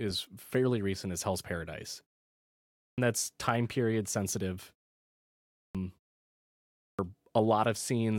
is fairly recent is Hell's Paradise. that's time period sensitive. Um, a lot of scenes